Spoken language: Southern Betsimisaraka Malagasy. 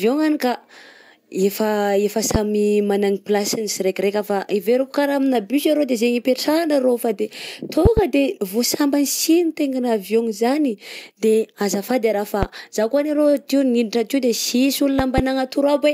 avion agny ka efa efa samy magnagny plasigny siraikaraika, fa everiko karaha amina bus arô de ze ipetrahana arô, de tonga vô sambany sy nitengina avion-gno zany de azafady e raha fa zaho koa ne rô niditra teo de sy nisy olona mba nanatoro aby hoe,